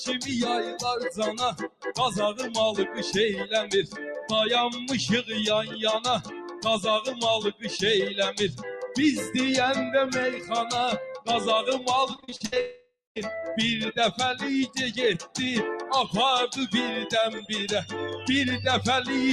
kimi yayılar cana Qazağı malı qış eyləmir Dayanmışıq yan yana Qazağı malı qış eyləmir Biz deyəndə meyxana Qazağı malı qış Bir dəfəlikcə getdi Apardı birdən birə Bir dəfəlik